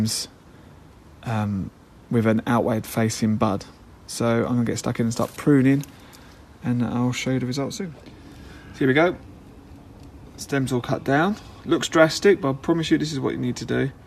um, with an outward facing bud. So I'm going to get stuck in and start pruning, and I'll show you the results soon. So here we go. Stems all cut down. Looks drastic, but I promise you this is what you need to do.